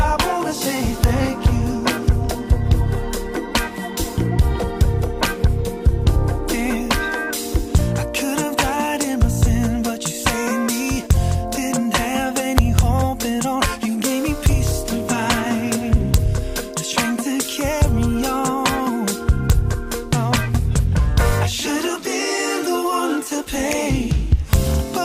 the pain.